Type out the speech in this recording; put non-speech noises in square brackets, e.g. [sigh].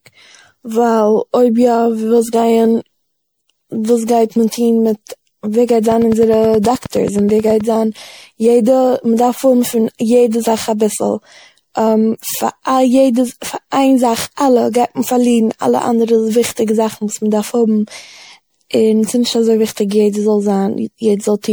ווייל אויב יא וואס גייען- וואס גייט מען טוהן מיט- ווער גייט זיין אונזערע דאקטערס און ווער גייט זיין יעדע- מ'דארף האבן פון יעדע זאך אביסל. [hesitation] פאר יעדע- איין זאך אלע גייט מען פארלירן אלע אנדערע וויכטיגע זאכן וואס מ'דארף האבן און ס'איז נישט אזוי וויכטיג יעדער זאל זיין- יעדער זאל טוהן